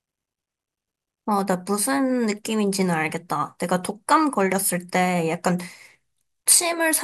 아, 나 무슨 느낌인지는 알겠다. 내가 독감 걸렸을 때 약간 침을